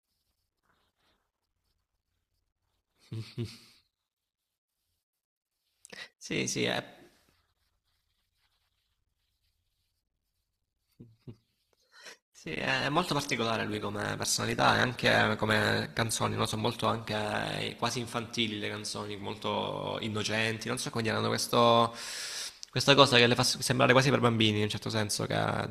Sì, sì, è- Sì, è molto particolare lui come personalità e anche come canzoni, no? Sono molto anche eh, quasi infantili le canzoni, molto innocenti, non so come dire, hanno questo, questa cosa che le fa sembrare quasi per bambini in un certo senso, che